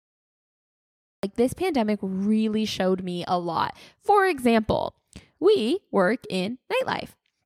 reevaluate like this pandemic really showed me a lot. For example, we work in nightlife